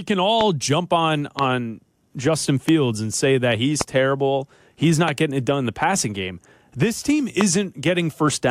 can all jump on on Justin Fields and say that he's terrible. He's not getting it done in the passing game. This team isn't getting first